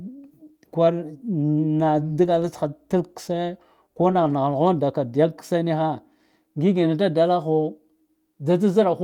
kwaran na dgal tskha da tikse konagh naghondaka dayan kse nikha ngigena da dalaho da da ziɗahu